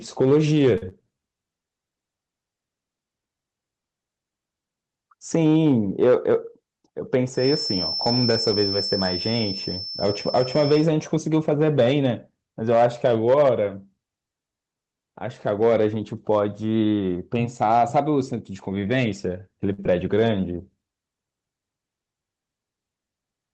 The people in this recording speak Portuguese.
psicologia. Sim, eu, eu, eu pensei assim, ó, como dessa vez vai ser mais gente, a última, a última vez a gente conseguiu fazer bem, né? Mas eu acho que agora, acho que agora a gente pode pensar, sabe o centro de convivência? Aquele prédio grande?